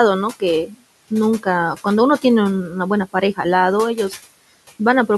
¿no? Que nunca, cuando uno tiene un- una buena pareja al lado, ellos van a